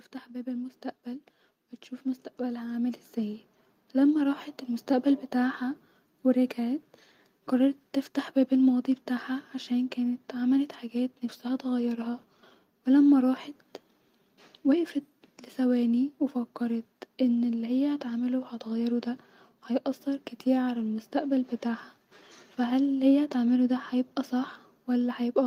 تفتح باب المستقبل وتشوف مستقبالها عامل ازي-ولما راحت المستقبل بتاعها ورجعت -قررت تفتح باب الماضي بتاعها عشان كانت عملت حاجات كانت نفسها تغيرها ولما راحت - وقفت لثواني وفكرت ان الي هي هتعملو دا هيأثر كتير علي المستقبل بتاعها -فا هل الي هي هتعملو دا هيبقب صح ولا هيبقي